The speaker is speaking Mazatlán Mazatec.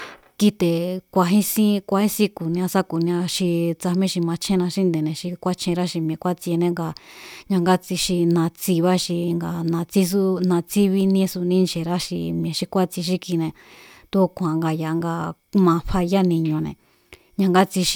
kíte̱ ku̱a̱jínsín ku̱a̱ísín ku̱nia sá ku̱nia xi tsajmí xi machjénna xí nde̱ne̱ xi kúáchjenrá xi mi̱e̱ kúátsiene nga ñangátsi xi natsibá xi nga natsísú, natsí bíníésuní nche̱rá xi mi̱e̱ xi kúátsie xí kine̱ tu̱úku̱a̱n nga ya̱ nga ma fayá ni̱ñu̱ne̱ ñangátsi